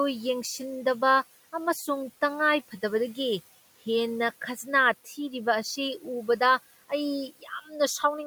ꯌꯦꯡꯁꯤꯟꯗꯕ ꯑꯃꯁꯨꯡ ꯇꯉꯥꯏꯐꯗꯕꯗꯒꯤ ꯍꯦꯟꯅ ꯈꯥꯖꯅꯥ ꯊꯤꯔꯤꯕ ꯑꯁꯤ ꯎꯕꯗ ꯑꯩ ꯌꯥꯝꯅ ꯁꯥꯎꯅꯤꯡꯕ